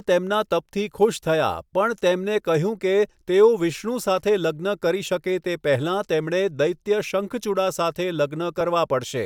તેમના તપથી ખુશ થયા પણ તેમને કહ્યું કે, તેઓ વિષ્ણુ સાથે લગ્ન કરી શકે તે પહેલાં તેમણે દૈત્ય શંખચુડા સાથે લગ્ન કરવા પડશે.